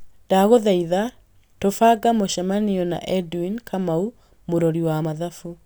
Ndagũthaitha tũbanga mũcemanio na edwin kamau mũrori wa mathabu